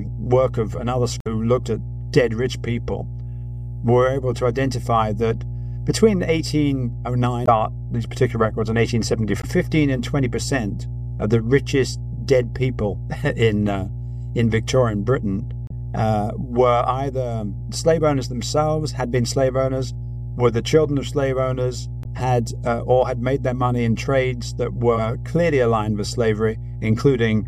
work of another scholar who looked at dead rich people, we're able to identify that between 1809, start, these particular records, and 1875, 15 and 20 percent of the richest dead people in uh, in Victorian Britain uh, were either slave owners themselves, had been slave owners, were the children of slave owners, had uh, or had made their money in trades that were clearly aligned with slavery, including